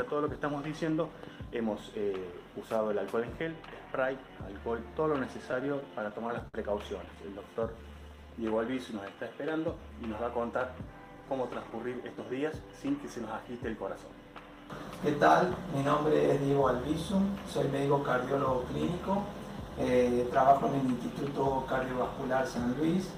todo lo que estamos diciendo. Hemos eh, usado el alcohol en gel, spray, alcohol, todo lo necesario para tomar las precauciones. El doctor Diego Alviso nos está esperando y nos va a contar cómo transcurrir estos días sin que se nos agite el corazón. ¿Qué tal? Mi nombre es Diego Albizu, soy médico cardiólogo clínico, eh, trabajo en el Instituto Cardiovascular San Luis